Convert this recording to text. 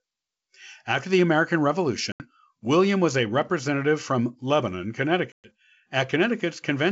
After the American Revolution, William was a representative from Lebanon, Connecticut, at Connecticut's convention